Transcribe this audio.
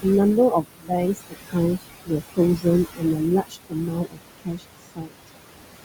a number of banks accounts were frozen and a large amount of cash side